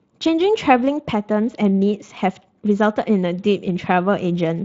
changing travelling patterns and needs have resulted in a dip in travel agents